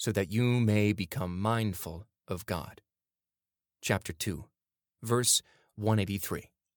so that you may become mindful of God. Chapter 2, verse 183.